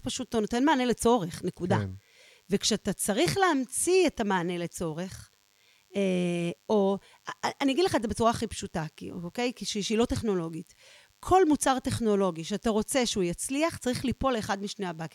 פשוט, אתה נותן מענה לצורך, נקודה. כן. וכשאתה צריך להמציא את המענה לצורך, אה, או, אני אגיד לך את זה בצורה הכי פשוטה, כי, אוקיי? כי שהיא לא טכנולוגית. כל מוצר טכנולוגי שאתה רוצה שהוא יצליח, צריך ליפול לאחד משני